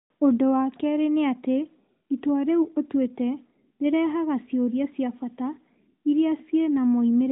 Ũndũ wa kerĩ nĩ atĩ itua rĩu ũtuĩte rĩrehaga ciũria cia bata iria ciĩ na moimĩrĩro